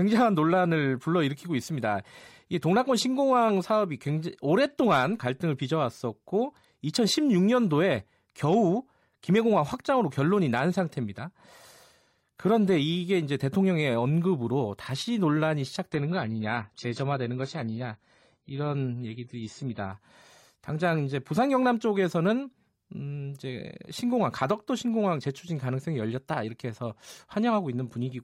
굉장한 논란을 불러일으키고 있습니다. 이 동락권 신공항 사업이 굉장히 오랫동안 갈등을 빚어왔었고 2016년도에 겨우 김해공항 확장으로 결론이 난 상태입니다. 그런데 이게 이제 대통령의 언급으로 다시 논란이 시작되는 거 아니냐, 재점화되는 것이 아니냐 이런 얘기들이 있습니다. 당장 이제 부산 경남 쪽에서는 음, 이제 신공항 가덕도 신공항 재추진 가능성이 열렸다 이렇게 해서 환영하고 있는 분위기고요.